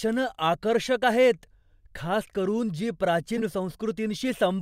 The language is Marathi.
आकर्षक आहेत, खास करून जी प्राचीन संस्कृतींशी